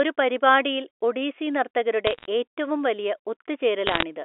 ഒരു പരിപാടിയിൽ ഒഡീസി നർത്തകരുടെ ഏറ്റവും വലിയ ഒത്തുചേരലാണിത്.